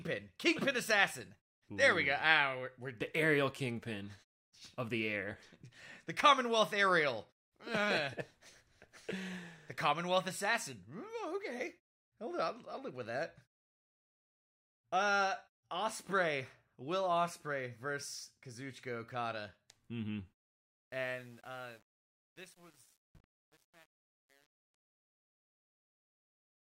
Kingpin, Kingpin Assassin. There Ooh. we go. Ah, we're, we're the aerial kingpin of the air. the Commonwealth aerial. the Commonwealth assassin. okay. Hold on. I'll, I'll live with that. Uh, Ospreay Will Ospreay versus Kazuchika Okada. Mm-hmm. And uh, this was this match was very great, and yeah. uh, the